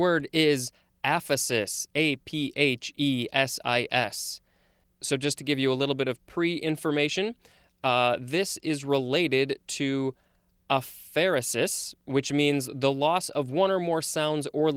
word is aphesis, A P H E S I S. So, just to give you a little bit of pre information, uh, this is related to apheresis, which means the loss of one or more sounds or